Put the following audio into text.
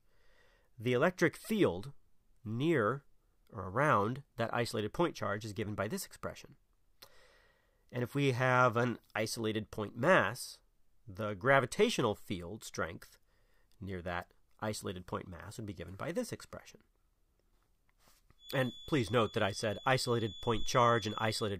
the electric field near or around that isolated point charge is given by this expression. And if we have an isolated point mass, the gravitational field strength near that isolated point mass would be given by this expression. And please note that I said isolated point charge and isolated